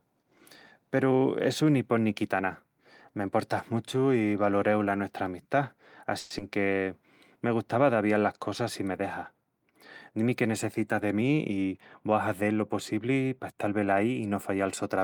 Peru essu ni pon ni quita ná. M'emportas muchu i valoreu la nuestra amistá, assinque me gustava d'avial las cosas si me dexas. Di-mi que nessecitas de mí i vó a hazel lo possibli pa estal velaí i no fallal sotra